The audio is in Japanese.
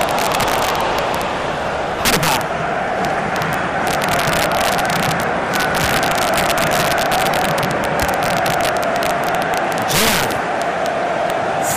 ハルファジェラード